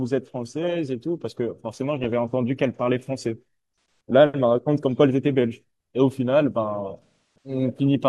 vous êtes française et tout, parce que forcément, j'avais entendu qu'elles parlaient français. Là, elles me racontent comme quoi elles étaient belges. Et au final, ben, on finit par